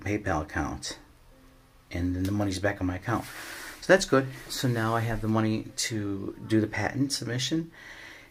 PayPal account, and then the money's back on my account. So that's good. So now I have the money to do the patent submission.